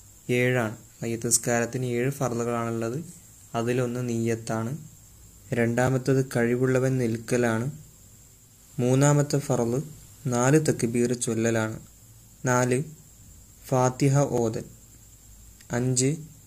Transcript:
ഏഴാണ് മയ്യത്ത് നിസ്കാരത്തിന് ഏഴ് ഫറലുകളാണുള്ളത് അതിലൊന്ന് നീയത്താണ് രണ്ടാമത്തത് കഴിവുള്ളവൻ നിൽക്കലാണ് മൂന്നാമത്തെ ഫറള് നാല് തക്ബീർ ചൊല്ലലാണ് നാല് ഫാത്തിഹ ഓതൽ അഞ്ച്